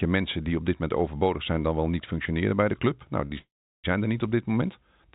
je mensen die op dit moment overbodig zijn, dan wel niet functioneren bij de club? Nou, die zijn er niet op dit moment.